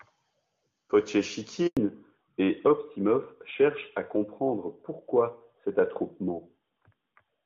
Potchéchikhine et Optimov cherchent à comprendre pourquoi cet attroupement.